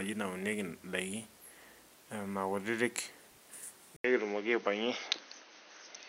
aji naunieki daiki, eton aa kutitik, pee kitumoki aipangie,